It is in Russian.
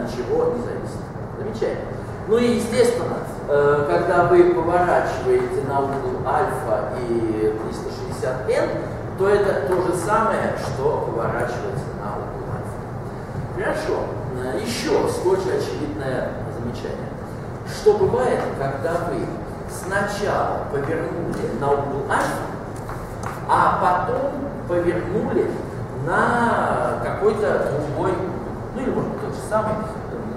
ничего не зависит. Замечательно. Ну и естественно, когда вы поворачиваете на угол альфа и 360n, то это то же самое, что поворачивать на угол альфа. Хорошо. Еще скотч очевидное замечание. Что бывает, когда вы сначала повернули на угол альфа, а потом повернули на какой-то другой, ну или может тот же самый,